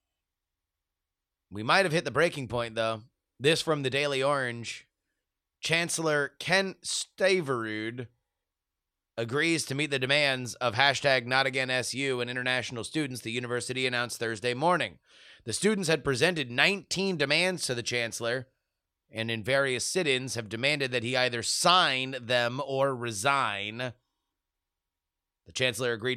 We might have hit the breaking point, though. This from the Daily Orange. Chancellor Ken Syverud agrees to meet the demands of hashtag not again SU and international students, the university announced Thursday morning. The students had presented 19 demands to the chancellor, and in various sit ins have demanded that he either sign them or resign. The chancellor agreed